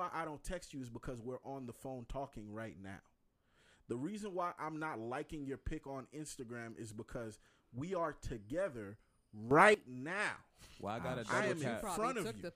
why I don't text you is because we're on the phone talking right now. The reason why I'm not liking your pic on Instagram is because we are together right now. Well, I got a double I am tap. in front of took you. the